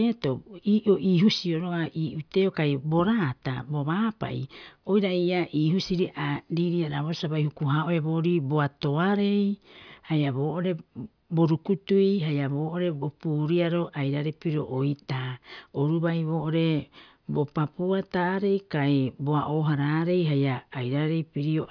reetoo, ii'oo ii husio roga'a ii uteeo, kai bo raata bo baapa'i, oira ii'aa ii husiri a riiriiharaaboroo sa bai huku- haa'ohe boorii bo atoarei haia boo'ore bo rukutui, haia boo'ore bo puuriaro airaarei piro oitaa. Oru bai boo'ore bo papuataarei kai boa'oo- haraarei, haia airaarei pirio